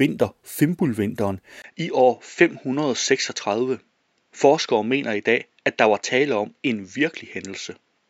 vinter, Fimbulvinteren, i år 536. Forskere mener i dag, at der var tale om en virkelig hændelse.